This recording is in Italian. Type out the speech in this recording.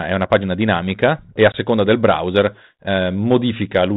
è una pagina dinamica e a seconda del browser eh, modifica